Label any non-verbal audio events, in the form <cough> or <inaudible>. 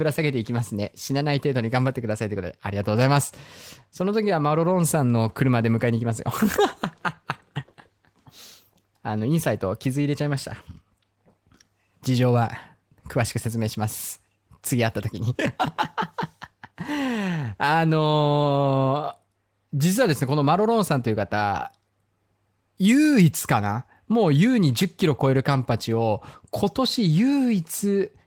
ら下げていきますね。死なない程度に頑張ってくださいということで、ありがとうございます。その時はマロロンさんの車で迎えに行きますよ。あの、インサイトを傷入れちゃいました。事情は詳しく説明します。次会った時に <laughs> あのー、実はですね、このマロロンさんという方、唯一かなもう優に10キロ超えるカンパチを今年唯一